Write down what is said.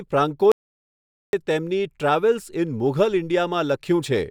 François તેમની travels in Mughal ઈન્ડિયામાં લખ્યું છે.